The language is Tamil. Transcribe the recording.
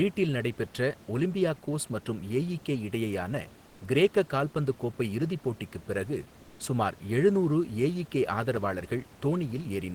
கிரீட்டில் நடைபெற்ற ஒலிம்பியாகோஸ் மற்றும் ஏஈகே இடையேயான கிரேக்க கால்பந்து கோப்பை இறுதிப் போட்டிக்குப் பிறகு சுமார் எழுநூறு ஏஈகே ஆதரவாளர்கள் தோணியில்